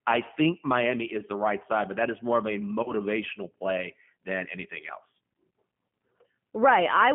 I think Miami is the right side, but that is more of a motivational play than anything else. Right. I